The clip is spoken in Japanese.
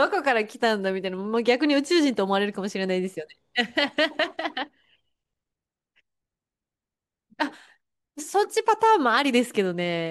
どこから来たんだみたいな、もう逆に宇宙人と思われるかもしれないですよね。そっちパターンもありですけどね、